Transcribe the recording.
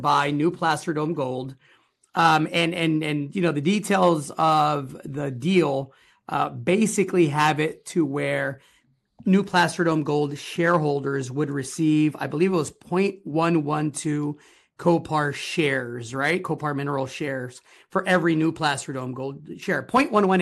buy new placer dome gold, um, and and and you know the details of the deal uh, basically have it to where new placer dome gold shareholders would receive, I believe it was 0.112 CopAur shares, right? CopAur mineral shares for every new Dome gold share. 0.1182.